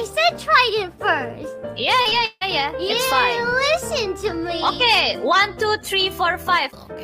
I said Trident first. Yeah, yeah, yeah, yeah. You It's fine. listen to me. Okay, one, two, three, four, five.